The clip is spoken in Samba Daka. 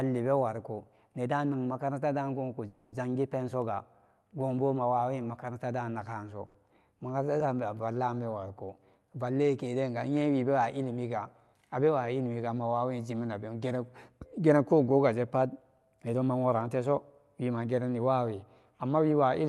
bewar warko nedan gokunag makaranta goku jangi pensoga gobo wawawin makarantada nakaso makaranta da bewa vallabe warko vallin kedanga nye ibewa ilimidenga abewa ilimiga mawawin jimana ben geren geren kogoga pat nedan maworateso wima gerani wawe ammawiwa